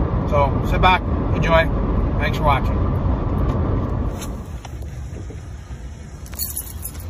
So sit back, enjoy. Thanks for watching.